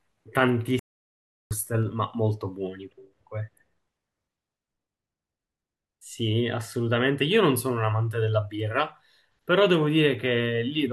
tantissimi würstel, ma molto buoni comunque. Sì, assolutamente. Io non sono un amante della birra, però devo dire che lì